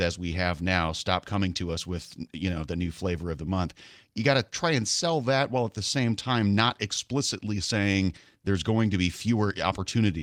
as we have now. Stop coming to us with, you know, the new flavor of the month. You got to try and sell that while at the same time not explicitly saying there's going to be fewer opportunities